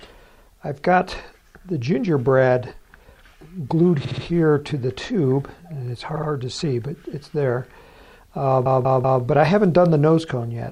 I've got the gingerbread glued here to the tube, and it's hard to see, but it's there. Uh, but I haven't done the nose cone yet.